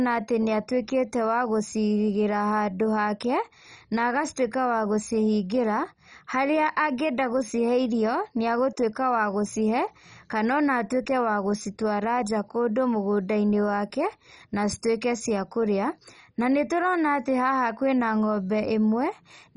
atĩ niatuĩkĩte wa gũcirigĩra handũ hake, na agatuĩka wa gũcihingĩra, harĩa angĩenda gũcihe irio, nĩagũtuĩka wa gũcihe, kana ona atuĩke wa gũcitwara nja kũndũ mũgũndainĩ wake, na cituĩke cia kũrĩa, na nĩturona atĩ haha kwĩna ng'ombe ĩmwe,